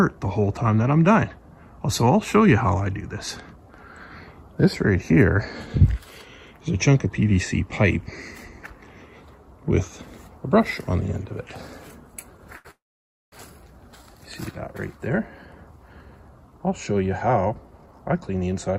hurt the whole time that I'm dying. So I'll show you how I do this. This right here is a chunk of PVC pipe with a brush on the end of it right there. I'll show you how I clean the inside